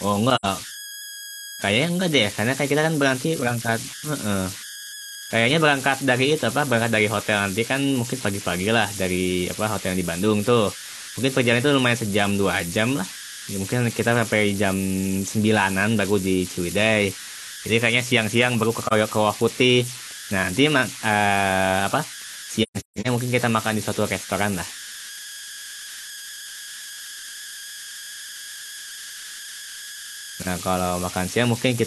Oh enggak, kayaknya enggak deh, karena kayak kita kan berarti berangkat, Heeh. Kayaknya berangkat dari itu apa, berangkat dari hotel nanti kan mungkin pagi-pagi lah dari apa hotel yang di Bandung tuh, mungkin perjalanan itu lumayan sejam dua jam lah, ya, mungkin kita sampai jam sembilanan baru di Ciwidey, jadi kayaknya siang-siang baru ke Kawah Kawah Putih, nah nanti ma- eh, apa siang-siangnya mungkin kita makan di suatu restoran Nah, kalau makan siang mungkin kita